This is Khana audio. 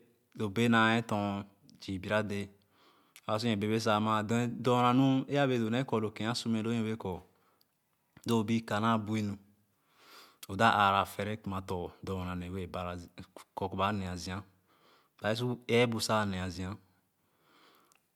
lo bè na ee tom zoo bira dƐƐ a ba sor ìbèbèbè sa ama doma nu eéh abee doo ne kor lo kèn a su meloo nyɔne bee kor doo bui ka na buìnor o dap aara fɛrɛ kuma tɔ̃ pya